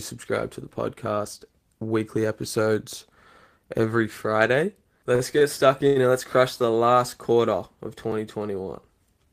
subscribe to the podcast, weekly episodes every Friday. Let's get stuck in and let's crush the last quarter of 2021.